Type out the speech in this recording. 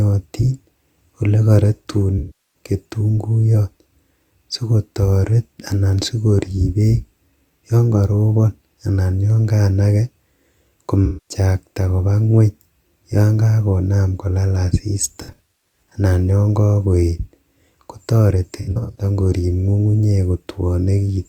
yamitin olegarutunen ketunguyot sigotoret anan sigorip beek yon karobon ana yon kanage komachakta koba ngweny yon kagonam kolal asista anan yon kagoet. Kotoreti noto korip ngungunyek kotwonegitun,